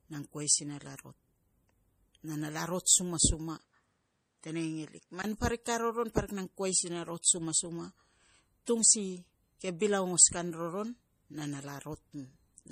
na angkuai si nala rot sumasuma teneingelik. Man parik ka roron parik na angkuai si na rot sumasuma tung si ke bil aungos kanla roron na nala rot,